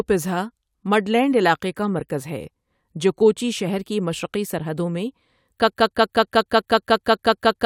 Muvattupuzha midland علاقے کا مرکز ہے جو کوچی شہر کی مشرقی سرحدوں میں ککاناڑ